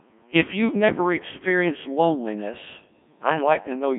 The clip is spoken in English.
If you've never experienced loneliness, I'd like to know